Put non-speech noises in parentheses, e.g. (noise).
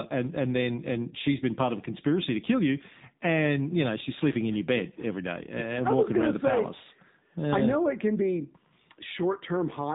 and, and then and she's been part of a conspiracy to kill you, and you know she's sleeping in your bed every day (laughs) and walking around say, the palace. I know it can be short term hot